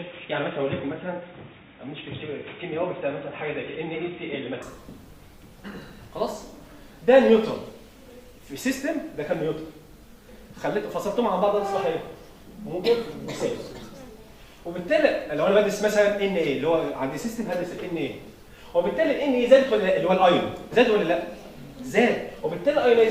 يعني مثلا اقول لكم مثلا مش في الكيمياء بس مثلا حاجه زي ان اي سي ال مثلا خلاص ده نيوترون في سيستم ده كان نيوتن خليت فصلتهم عن بعض اصبح ايه؟ موجب وسالب وبالتالي لو انا بدرس مثلا ان ايه اللي هو عندي سيستم هدرس ان ايه وبالتالي ان ايه زادت ولا لا اللي هو الايون زاد ولا لا؟ زاد وبالتالي الايونيزيشن